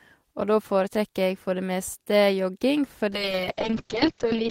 Og da foretrekker jeg for det meste jogging, for det er enkelt og